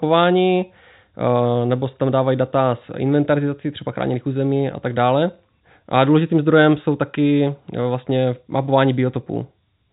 mapování, eh, nebo se tam dávají data z inventarizací třeba chráněných území a tak dále. A důležitým zdrojem jsou taky eh, vlastně mapování biotopů.